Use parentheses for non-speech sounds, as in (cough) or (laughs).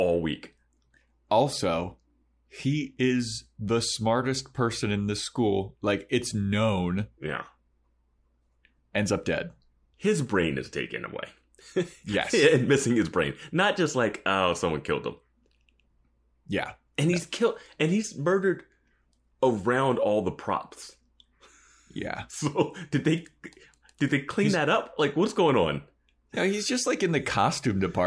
all week. Also, he is the smartest person in the school. Like, it's known. Yeah. Ends up dead. His brain is taken away. (laughs) yes. and missing his brain. Not just like, oh, someone killed him. Yeah. And he's killed, and he's murdered around all the props. Yeah. (laughs) So did they did they clean he's, that up? Like what's going on? No, he's just like in the costume